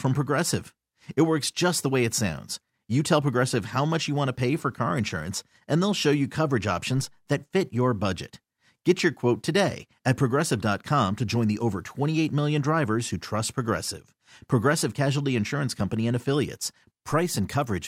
from Progressive. It works just the way it sounds you tell Progressive how much you want to pay for car insurance, and they'll show you coverage options that fit your budget. Get your quote today at progressive.com to join the over 28 million drivers who trust Progressive. Progressive Casualty Insurance Company and Affiliates. Price and coverage